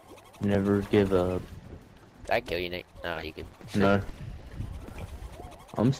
Never give up. I kill you, Nick. No, you can. No. I'm